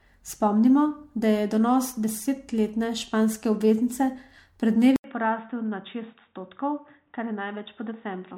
Spomnimo, da je donos desetletne španske obveznice pred dnevi porasel nad šest odstotkov, kar je največ po decembru.